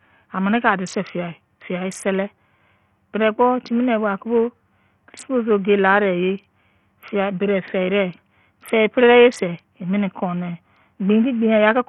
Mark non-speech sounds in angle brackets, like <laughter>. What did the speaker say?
<unintelligible> fingar sele trinni nei sai ba bo kivisimsisi kinisimsisi ogei taideinja, beder ferdér fer epre dengese emisini kau nei gbiein kein gbain jai yeu kpo